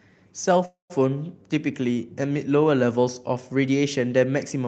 cellphone typically emit lower levels of radiation than maximum